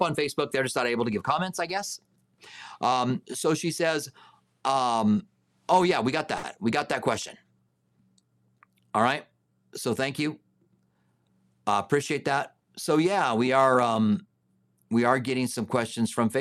on Facebook. They're just not able to give comments, I guess. Um, so she says, um, oh, yeah, we got that. We got that question. All right. So thank you. Uh, appreciate that so yeah, we are um, we are getting some questions from